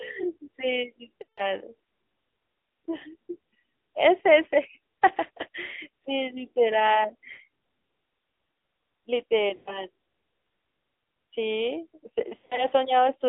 Sí, literal. Es ese. Sí, literal. Literal. Sí. ¿Sí sí había soñado estudiar